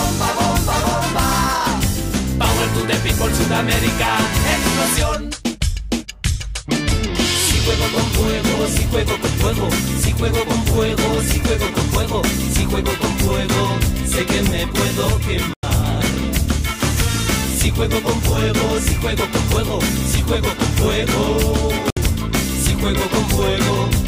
América, explosión. Si juego con fuego, si juego con fuego, si juego con fuego, si juego con fuego, si juego con fuego, sé que me puedo quemar. Si juego con fuego, si juego con fuego, si juego con fuego, si juego con fuego,